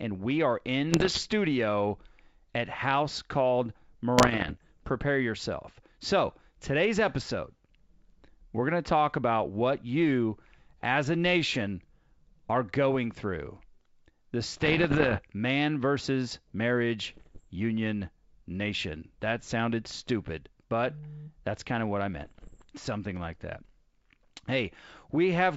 and we are in the studio at House Called Moran. Prepare yourself. So, today's episode, we're going to talk about what you as a nation are going through the state of the man versus marriage union nation. That sounded stupid, but that's kind of what I meant. Something like that. Hey, we have